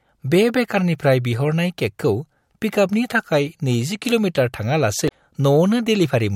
बे बेकारनिफ्राय बिहरनाय केकखौ पिकआपनि थाखाय 20 किल'मिटार थाङालासै न'आवनो देलिभारि